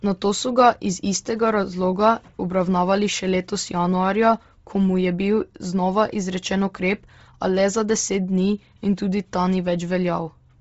Nato so ga iz istega razloga obravnavali še letos januarja, ko mu je bil znova izrečen ukrep, a le za deset dni in tudi ta ni več veljal.